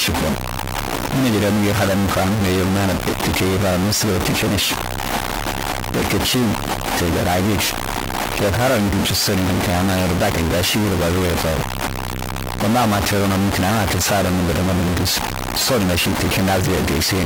nuusugire ti kee na ši. Te kee ciin te- i ginna ru gici ke- i fara ru njikii cussu ni ini kee aŋ erru dagu ni daa ši kunno ammai teroo na mûnkin aŋ a kee saa ru unnu dirrinnoo sodu na šîi ti kee naazige tigisig